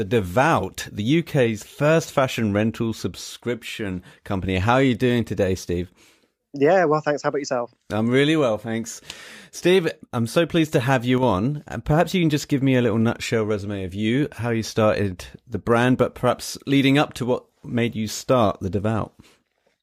Devout, the UK's first fashion rental subscription company. How are you doing today, Steve? Yeah, well, thanks. How about yourself? I'm really well, thanks. Steve, I'm so pleased to have you on. And uh, perhaps you can just give me a little nutshell resume of you, how you started the brand, but perhaps leading up to what made you start The Devout.